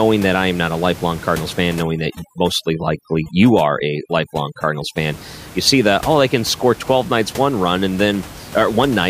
knowing that I am not a lifelong Cardinals fan, knowing that mostly likely you are a lifelong Cardinals fan. You see that, oh, they can score 12 nights one run and then, or one night,